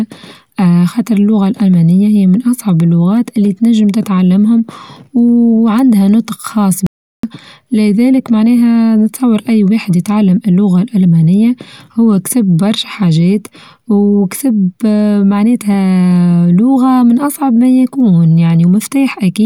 خاطر اللغة الألمانية هي من أصعب اللغات اللي تنچم تتعلمهم، وعندها نطق خاص لذلك معناها نتصور أي واحد يتعلم اللغة الألمانية هو كسب برشا حاچات وكسب آآ معناتها لغة من أصعب ما يكون يعني ومفتاح أكيد